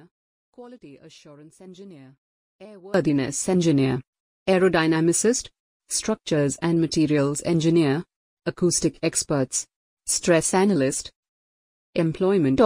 quality assurance engineer, airworthiness engineer, aerodynamicist, structures and materials engineer, acoustic experts, stress analyst, Employment